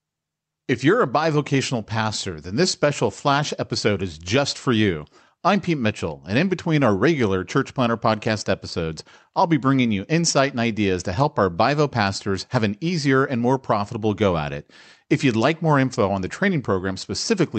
If you're a bivocational pastor, then this special flash episode is just for you. I'm Pete Mitchell, and in between our regular Church Planter podcast episodes, I'll be bringing you insight and ideas to help our Bivo pastors have an easier and more profitable go at it. If you'd like more info on the training program specifically